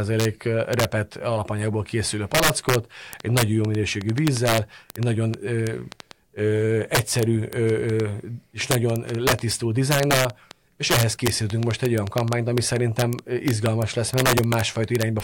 100% repet alapanyagból készülő palackot, egy nagyon jó minőségű vízzel, egy nagyon ö, ö, egyszerű ö, ö, és nagyon letisztult dizájnnal, és ehhez készítünk most egy olyan kampányt, ami szerintem izgalmas lesz, mert nagyon másfajta irányba